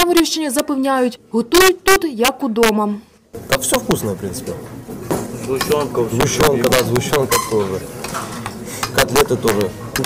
Яворівщині, запевняють, готують тут як удома. Та все вкусно, в принципі. Згущенка, Згущенка, да, згущенка теж. Котлети теж. Ну,